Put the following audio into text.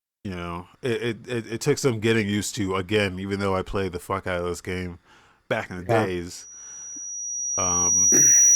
you know, it, it, it, took some getting used to. Again, even though I played the fuck out of this game back in the yeah. days, um,